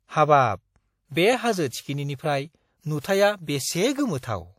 हाबाब! बे हाजो थिखिनिनिफ्राय नुथाइया बेसे गोमोथाव!